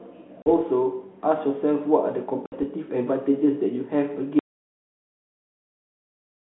also ask yourself what are the competitive advantages that you have against